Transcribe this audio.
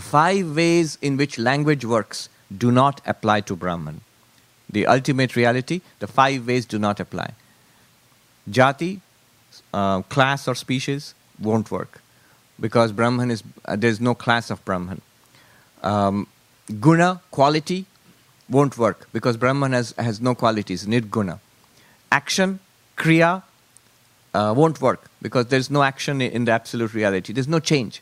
five ways in which language works do not apply to Brahman. The ultimate reality, the five ways do not apply. Jati, uh, class or species won't work because Brahman is, uh, there's no class of Brahman. Um, guna, quality, won't work because Brahman has, has no qualities, nirguna. Action, kriya, uh, won't work because there's no action in the absolute reality. There's no change